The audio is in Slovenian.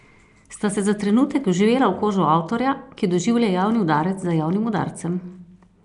Sta se za trenutek vživela v kožo avtorja, ki doživlja javni udarec za javnim udarcem?